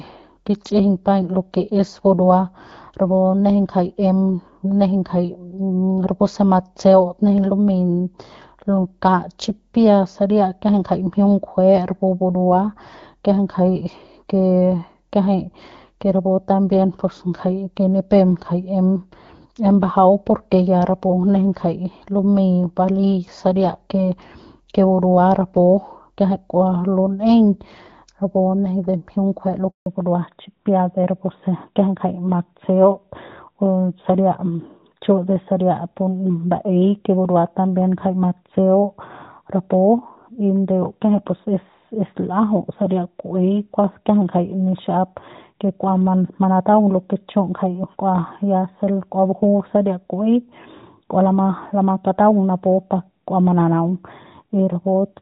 kich'ijiñ paiñ lo ke es burua rapu nejeiñ ngjai em nejeiñ ngjai rapu se matseul nejeiñ lumei ra ka chipia saria kiajai ngjai mjiung ngjue rapu burua kiajai ngjai ke kiajai ke rapu también pues ngjai kiajai ni pep ngjai em em mbajau pun ke ya rapu nejeiñ ngjai lumei balei saria ke ke burua rapu kiajai kua lun'eiñ rapu nejeiñ de mjiung ngjue lo burua chipia de rapu se kiajai ngja matseul pu saria chu de saria pun baei ke burua también ngjai matseu rapu y ndeu kiajai pus es es ljau saria ku'uei kuas kiajai ngjai nixap ke kua mana manataung lo ke chu ngjai kua ya se kua baju saria ku'uei kua lama lama kataung napu pa kua mananaugn y rapu